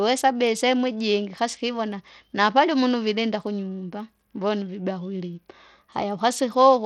iwesabi isehemu ijingi kasikivona, napalimo nuvilinda kunymba, voni vibea kuilima. Haya ukasikoku